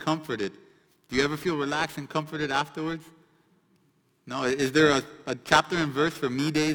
comforted. Do you ever feel relaxed and comforted afterwards? No. Is there a, a chapter and verse for me days